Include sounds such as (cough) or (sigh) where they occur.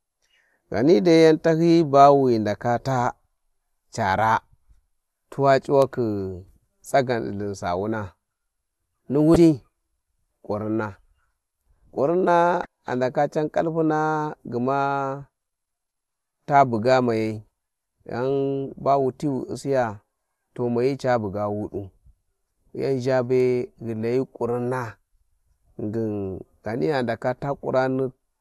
﻿Ghani dai yan tahyiyi ba wi ghi ndaka ta ca ra`a, tuwa cuwakhi tsagan di u`m sawuna, ni wuti kurinna, (noise) kurmina a ndaka can kalpuna gma ta buga mayai ghan ba wuti wu u'siya (noise) to mayi ca bugawu wudu, yan zha be ghi layi kurinna ghingin ghani gha ndaka ta kurinni